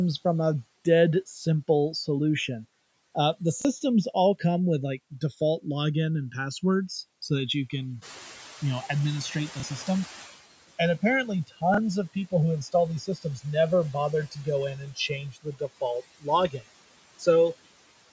from a dead simple solution. Uh, the systems all come with like default login and passwords so that you can, you know, administrate the system. And apparently, tons of people who install these systems never bothered to go in and change the default login. So